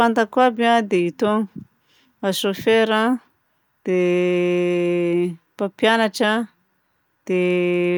fantako aby a dia itony: chauffeur, dia mpampianatra a, dia